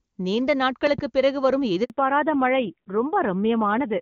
நீண்ட நாட்களுக்குப் பிறகு வரும் எதிர்பாராத மழை ரொம்ப ரம்மியமானது.